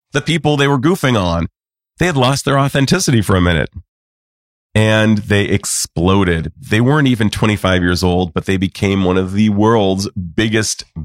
the people they were goofing on. They had lost their authenticity for a minute and they exploded. They weren't even 25 years old, but they became one of the world's biggest